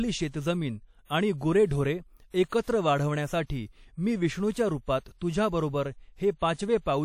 शेतजमीन आणि गुरेढोरे एकत्र वाढवण्यासाठी मी विष्णूच्या रूपात तुझ्याबरोबर हे पाचवे पाऊल